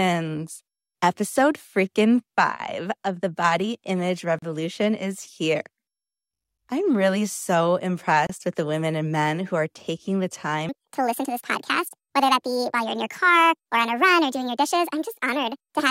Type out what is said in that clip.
humans. Episode freaking five of the Body Image Revolution is here. I'm really so impressed with the women and men who are taking the time to listen to this podcast, whether that be while you're in your car or on a run or doing your dishes. I'm just honored to have